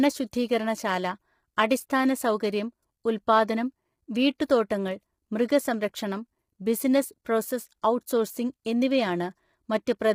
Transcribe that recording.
ശുദ്ധീകരണ ശാല, അടിസ്ഥാന സൗകര്യം, ഉൽപ്പാദനം, വീട്ടുതോട്ടങ്ങൾ, മൃഗസംരക്ഷണം, ബിസിനസ് പ്രോസസ് ഔട്ട്സോഴ്സിംഗ് എന്നിവയാണ് മറ്റ്